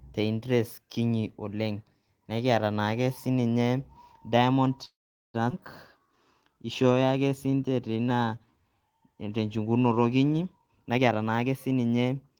te interest kinyi oleng'. Nekiata naake sininye Dimond Trust Bank, ishoyo ake sinje tenchukunoto kinyi, nikiata naake sininye